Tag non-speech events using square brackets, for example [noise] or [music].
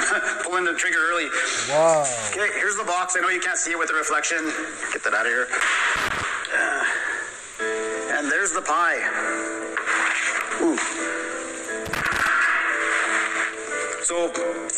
[laughs] pulling the trigger early. Wow. Okay, here's the box. I know you can't see it with the reflection. Get that out of here. Uh, and there's the pie. Ooh. So